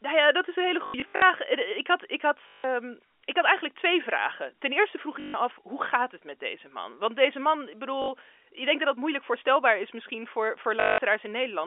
nou ja, dat is een hele goede vraag. Eh, ik had, ik had ehm, ik had eigenlijk twee vragen. Ten eerste vroeg ik af, hoe gaat het met deze man? Want deze man, ik bedoel, ik denk dat dat moeilijk voorstelbaar is misschien voor, voor luisteraars in Nederland.